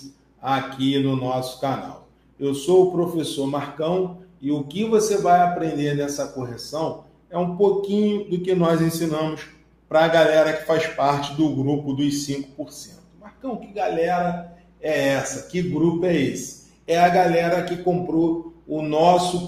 aqui no nosso canal. Eu sou o professor Marcão e o que você vai aprender nessa correção é um pouquinho do que nós ensinamos para a galera que faz parte do grupo dos 5%. Marcão, que galera é essa? Que grupo é esse? É a galera que comprou o nosso